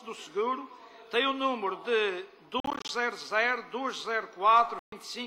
do seguro tem o número de 200 204